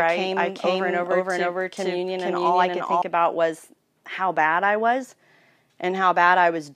I, I came over and over to communion and all I could think about was how bad I was and how bad I was